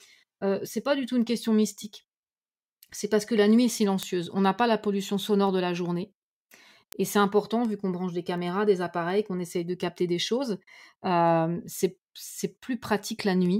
c'est pas du tout une question mystique c'est parce que la nuit est silencieuse. On n'a pas la pollution sonore de la journée. Et c'est important, vu qu'on branche des caméras, des appareils, qu'on essaye de capter des choses. Euh, c'est plus pratique la nuit.